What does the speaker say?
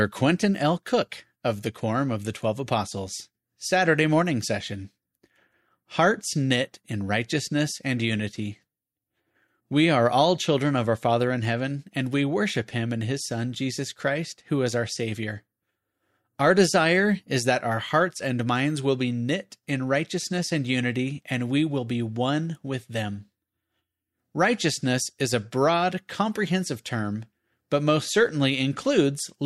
Quentin L. Cook of the Quorum of the Twelve Apostles, Saturday morning session. Hearts knit in righteousness and unity. We are all children of our Father in heaven, and we worship him and his Son, Jesus Christ, who is our Savior. Our desire is that our hearts and minds will be knit in righteousness and unity, and we will be one with them. Righteousness is a broad, comprehensive term but most certainly includes